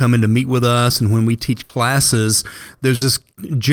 come in to meet with us, and when we teach classes, there's this